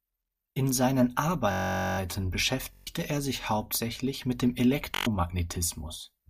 In seinen Arbeiten beschäftigte er sich hauptsächlich mit dem Elektromagnetismus.